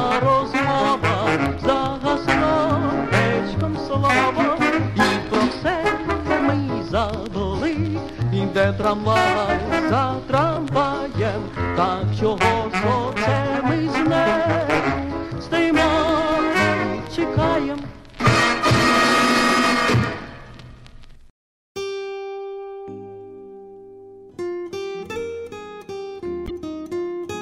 розмова загасла. Йде трамвай за трамваєм, так чого ж оце ми з не стоїмо, чекаємо.